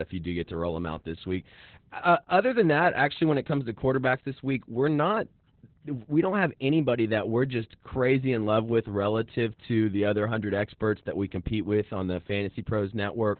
if you do get to roll him out this week. Uh, other than that, actually, when it comes to quarterbacks this week, we're not. We don't have anybody that we're just crazy in love with relative to the other 100 experts that we compete with on the Fantasy Pros Network,